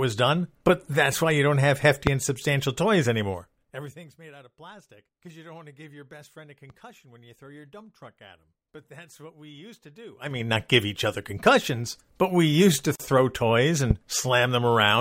was done. But that's why you don't have hefty and substantial toys anymore everything's made out of plastic because you don't want to give your best friend a concussion when you throw your dump truck at him. But that's what we used to do. I mean, not give each other concussions, but we used to throw toys and slam them around